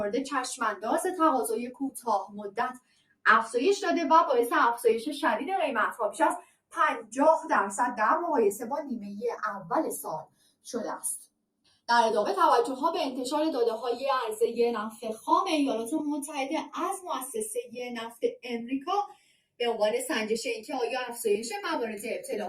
مورد چشمانداز تقاضای کوتاه مدت افزایش داده و باعث افزایش شدید قیمت ها بیش از 50 درصد در مقایسه با نیمه اول سال شده است در ادامه توجه ها به انتشار داده های عرضه نفت خام ایالات متحده از مؤسسه نفت امریکا به عنوان سنجش اینکه آیا افزایش موارد ابتلا